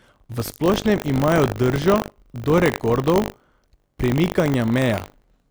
V splošnem imajo držo do rekordov, premikanja meja.